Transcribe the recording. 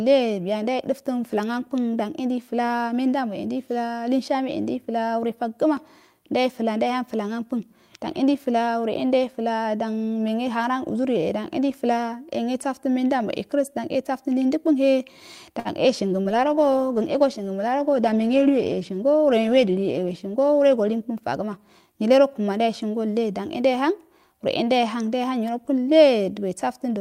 le biya ndawe daltan ifemegankun dande ndei fla mendamo e ndei fla leshane e ndai ifla wre fasagma ndewe fla ndame hang flang ankun dan e ndei fla wre e ndewe fla dan menye hadan uzuryo e ndai fla e yesaftori mendam e kəras dorn e ndei softon ndeidakun he dan e yeshiga məla rogo gan e soshungə məlarogo dom meyelu yo e yeshaga melarogo wre we diliyo e weshua go wre go linkuntagama nyilerokkun ma ndawe shigolke dan e daihora wre e ndawe hang ndouwe hang nyirokun le do webo fton do